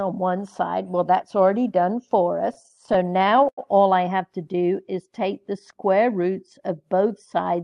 on one side. Well, that's already done for us. So now all I have to do is take the square roots of both sides